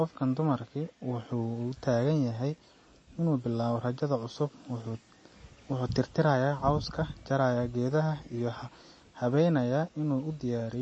qofkan wuxuu u taagan yahay bilowga rajada cusub wuxuu tirtirayaa cawska, jaraya geedaha aan loo baahnayn, una diyaarinayaa